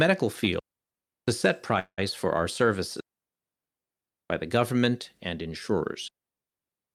medical field, a set price for our services, by the government and insurers. our